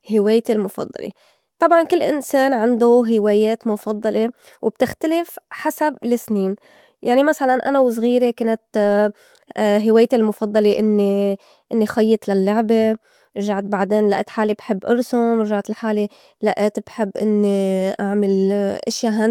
هوايتي المُفضّلة. طبعاً كل إنسان عندوا هوايات مُفضّلة وبتختلف حسب السنين يعني مسلاً أنا وزغيره كنت هوايتي المُفضّلة إنّي- إنّي خيّط للّعبة، رجعت بعدين لائيت حالي بحب ارسم، رجعت لا حالي لئيت بحب إنّي أعمل أشيا hand